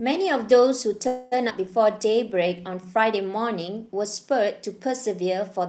many of those who turned up before daybreak on Friday morning was spurred to persevere for